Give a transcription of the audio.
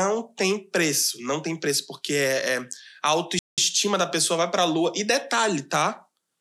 tem preço, não tem preço, porque é, é a autoestima da pessoa vai pra lua. E detalhe, tá?